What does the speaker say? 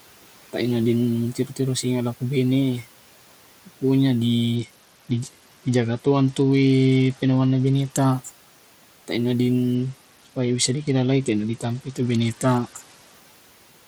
taeden tulu tulu singe bine pokonya di di dijaga to ntu eh penawana bineta tena din tena di tampei tu dibeneta.